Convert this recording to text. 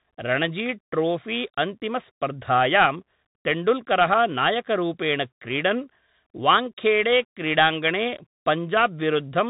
रणजीट्रोफीअन्तिमस्पर्धायां, तेण्डुल्करः नायकरूपेण क्रीडन् वाङ्खेडेक्रीडाङ्गणे पञ्जाब्विरुद्धं